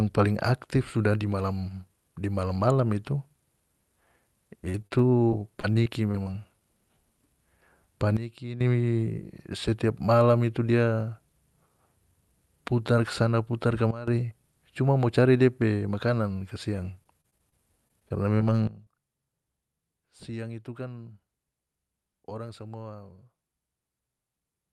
paling aktif sudah di malam di malam malam itu itu paniki memang paniki ini setiap malam itu dia putar kasana putar kamari cuma mo cari dia pe makanan kasiang karna memang siang itu kan orang samua karja